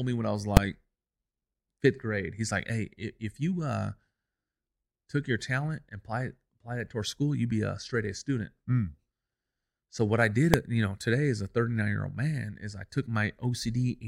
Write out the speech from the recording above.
me when I was like fifth grade. He's like, hey, if you uh, took your talent and apply it, apply it to our school, you'd be a straight A student. Mm. So what I did, uh, you know, today as a 39 year old man, is I took my OCD,